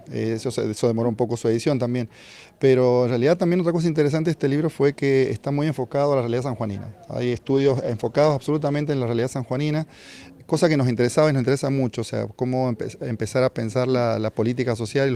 Eh, eso, eso, demoró un poco su edición también. Pero en realidad también otra cosa interesante de este libro fue que está muy enfocado a la realidad sanjuanina. Hay estudios enfocados absolutamente en la realidad sanjuanina cosa que nos interesaba y nos interesa mucho, o sea, cómo empezar a pensar la, política social y los